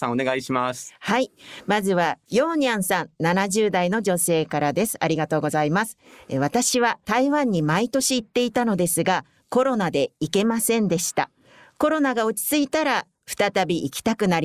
さん、お願いします。はい。まずは、ヨーニャンさん、70代の女性からです。ありがとうございます。私は台湾に毎年行っていたのですが、コロナで行けませんでした。コロナが落ち着いたら、再び行きたくなり